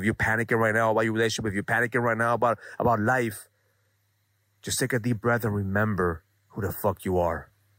you're panicking right now about your relationship, if you're panicking right now about, about life, just take a deep breath and remember who the fuck you are.